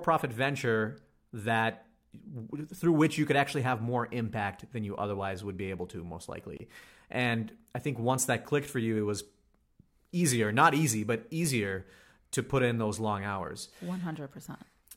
profit venture that through which you could actually have more impact than you otherwise would be able to most likely and i think once that clicked for you it was easier not easy but easier to put in those long hours. 100%.